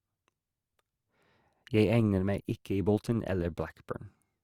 - Jeg egner meg ikke i Bolton eller Blackburn.